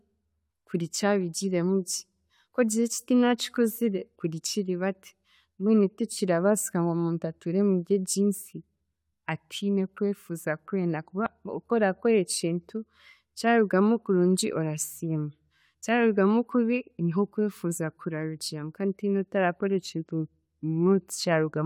kuri kyarugiremu gye, kwogire eki tinaakikozire, kuri kiri bati mbwenu tikirabaasika ngu omuntu atuure muryeginsi atiine kwefuuza kwena akuba okworakora ekintu, kyarugamu kurungi orasiima kyarugamu kubi niho okwefuuza kurarugiramu kandi tihiine otarakora ekintu ngu niho tikyarugamu